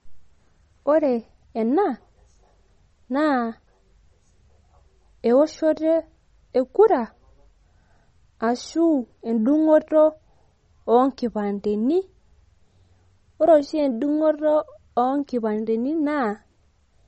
ore ena naa eoshoto e kura ashu edung'oto oo nkipandeni, ore oshi edung'oto oo kipandeni naa